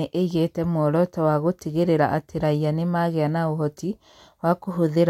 nĩ ĩigĩte muoroto wa gũtigĩrĩra atĩ raiya nĩ magĩa na ũhoti wa kũhũthĩra